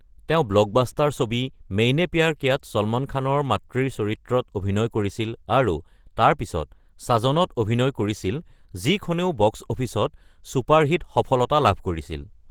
তেওঁ ব্লকবাষ্টাৰ ছবি মেইনে প্যাৰ কিয়া-ত ছলমান খানৰ মাতৃৰ চৰিত্ৰত অভিনয় কৰিছিল আৰু তাৰ পিছত সাজন-ত অভিনয় কৰিছিল, যিখনেও বক্স অফিচত ছুপাৰহিট সফলতা লাভ কৰিছিল।